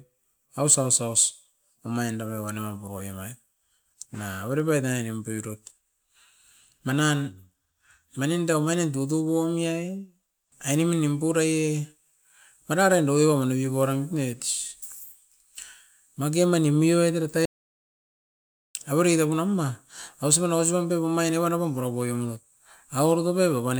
aus, aus, aus, omain dove uan nova poro evai, na avere pait tana nimparoit, manan, manindao, manin tutu buomeai ainemin nimpurai mararan doiro mani oiran ne. Magea mani meue tera taim avere dekunaima ausi pam ausi pam tego omain neko nauan pura poit nomi ne, awa koko pebo